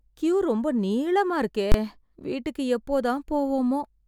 Q ரொம்ப நீளமா இருக்கே. வீட்டுக்கு எப்போ தான் போவோமோ!